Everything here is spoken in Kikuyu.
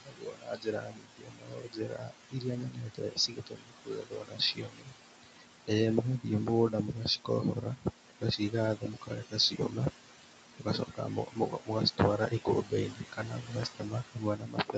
cigethagwo na njĩra nyingĩ, no, njĩra irĩa nyonete cigĩtũmĩrwo kũgethwo nacio nĩ, mũgathiĩ mũgũnda mũgacikohora, mũgaciga thĩ mũkareke ciũme, mũgacoka mũgacitwara ikũmbi-inĩ, kana mũgacitema hamwe na mabebe,